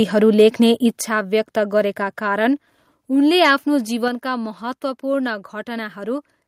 लेख्ने इच्छा व्यक्त गरेका कारण उनले आफ्नो जीवनका महत्त्वपूर्ण घटनाहरू